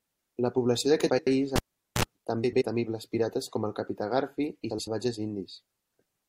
La població d'aquest país també temibles pirates com el Capità Garfi i salvatges indis.